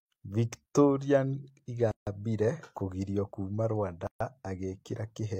Victoriane Ingabire kũgirio kuuma Rwanda agekĩra kĩheo